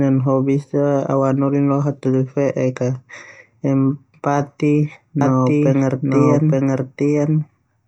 yang bisa au anolin lo hataholi fe'ek a empati no pengertian,